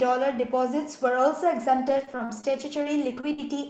dollar deposits were also exempted from statutory liquidity